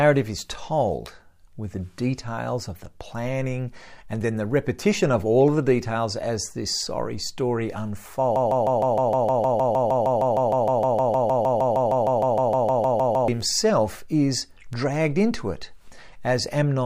narrative is told, with the details of the planning and then the repetition of all of the details as this sorry story unfolds, himself is dragged into it as Amnon